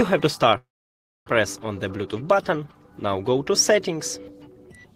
have to start press on the Bluetooth button, now go to settings.